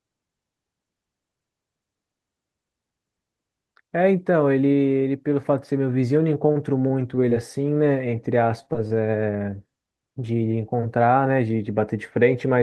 É, então, ele, ele, pelo fato de ser meu vizinho, eu não encontro muito ele assim, né? Entre aspas, é, de encontrar, né? De, de bater de frente, mas